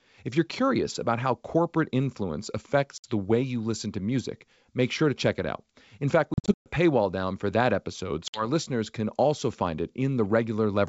If you're curious about how corporate influence affects the way you listen to music, make sure to check it out. In fact, we took the paywall down for that episode so listeners can also find it in the regular Lever